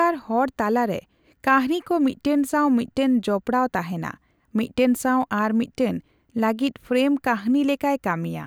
ᱵᱟᱨ ᱨᱚᱲ ᱛᱟᱞᱟᱨᱮ, ᱠᱟᱦᱱᱤᱠᱚ ᱢᱤᱫᱴᱟᱝ ᱥᱟᱣ ᱢᱤᱫᱴᱟᱝ ᱡᱚᱯᱲᱟᱣ ᱛᱟᱦᱮᱸᱱᱟ, ᱢᱤᱫᱴᱟᱝ ᱥᱟᱣ ᱟᱨ ᱢᱤᱫᱴᱟᱝ ᱞᱟᱹᱜᱤᱫ ᱯᱷᱨᱮᱢ ᱠᱟᱦᱱᱤ ᱞᱮᱠᱟᱭ ᱠᱟᱹᱢᱤᱭᱟ